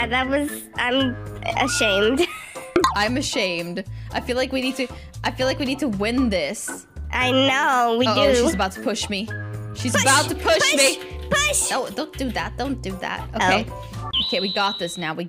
That was I'm ashamed. I'm ashamed. I feel like we need to I feel like we need to win this. I know, we uh -oh, do. she's about to push me. She's push, about to push, push, me. Push. Oh, don't do that. Don't do that. Okay. Oh. Okay, we got this now. We